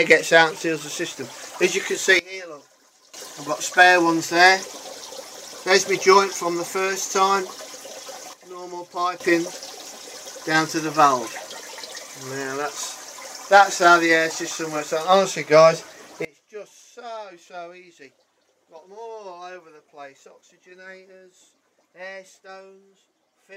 gets out and seals the system. As you can see here, look, I've got spare ones there. There's my joint from the first time. Normal piping down to the valve. Now that's that's how the air system works. honestly guys, it's just so so easy. Got them all over the place. Oxygenators, air stones,